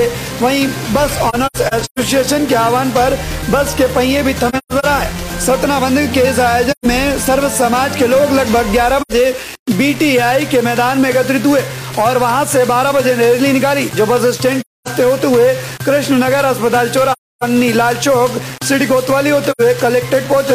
वहीं बस owners association के आह्वान पर बस के पहिए भी थमे नजर आए सतना बंद के इस आयोजन में सर्व समाज के लोग लगभग 11 बजे बीटीआई के मैदान में एकत्रित हुए और वहां से 12 बजे रैली निकाली जो बस स्टैंड रास्ते होते हुए कृष्णनगर अस्पताल चौराहा पन्नी लाल चौक सिटी कोतवाली होते हुए कलेक्ट्रेट पहुंचे